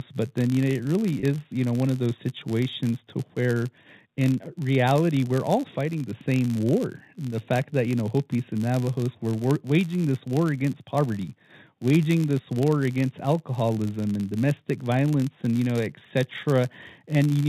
but then you know it really is you know one of those situations to where in reality, we're all fighting the same war. And the fact that, you know, Hopis and Navajos were war- waging this war against poverty, waging this war against alcoholism and domestic violence and, you know, etc. And, you know,